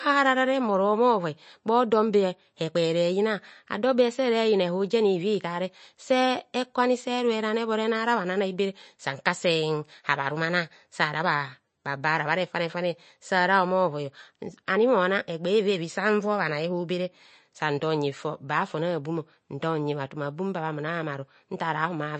hubha harara re mmora homovoi bhodom be he kpere eyina adobe sere yina ihub jen iva itar se kor ani eruere enara bhanai bere san kaden habha rumana sara bha bara bharefa nefane sara omovoi ani mona egba evi evi san vo bhanai hube re san tom nyi fon ba fon a’bum tom nyi bhatuma bum ba bhamuna maro ntara va bhavi